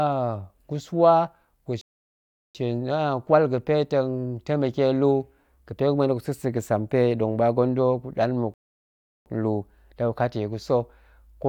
guswa, gushin kwal ga̱pe ta temeke tu, ga̱pe ta̱gu muen da̱ gu sa̱sa̱ ga̱sampe ɗong ba godo guɗan mmuk nlu ɗegu kat yi gusa̱